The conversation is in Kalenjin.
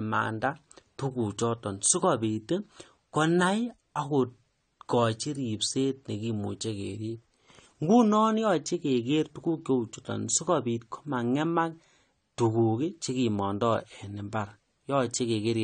kimanda tuguchoton sikobit konai aK kogochi ribset nekimoche kerib ingunon yoche kegeer tuguk cheu chuton simangemak tuguk chekimondoi en imbar